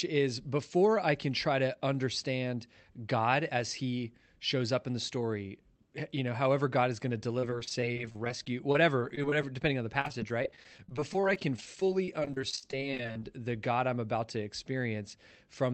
is before I can try to understand God as he shows up in the story you know, however God is going to deliver, save, rescue, whatever, whatever, depending on the passage, right? Before I can fully understand the God I'm about to experience from